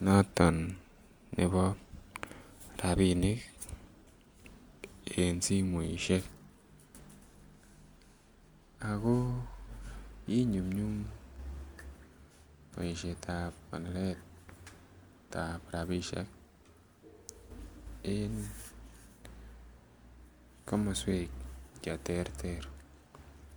noton nebo rabinik en simoishek ako kinyumnyum boishetab konoretab rabishek en komoswek che terter